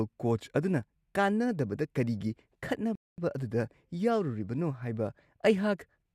coach ꯑꯗꯨꯅ ꯀꯥꯟꯅꯗꯕꯗ ꯀꯔꯤꯒꯤ ꯈꯠꯅꯕ ꯑꯗꯨꯗ ꯌꯥꯎꯔꯨꯔꯤꯕꯅꯣ ꯍꯥꯏꯕ ꯑꯩꯍꯥꯛ